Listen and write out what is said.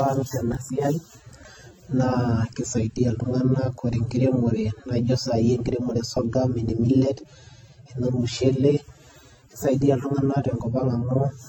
ang tena siai naa kisaidia iltung'anak ore enkiremore naijo sai enkiremore e sorghum ene ]millet enormushele kisaidia iltung'anak tenkop ang amu